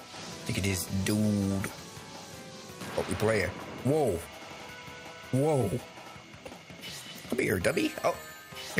look at this dude. What oh, we playing? Whoa. Whoa. Come here, dummy. Oh,